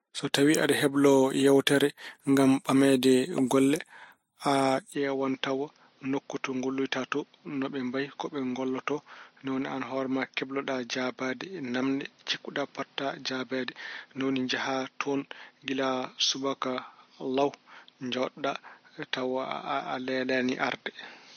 So tawi aɗa heblo yeewtere ngam ɓameede golle, a ƴeewan tawan nokku to ngolloyta to, no ɓe mbayi, ko ɓe ngolloto. Ni woni aan hoore ma kebloɗa jaabaade naamne cikkuɗa potata jaabaade. Ni woni njaha toon gila subaka law, njooɗoɗa tawa a leelaani arde.